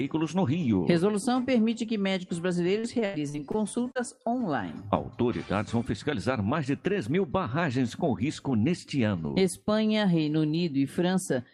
veículos no Rio. Resolução permite que médicos brasileiros realizem consultas online. Autoridades vão fiscalizar mais de 3 mil barragens com risco neste ano. Espanha, Reino Unido e França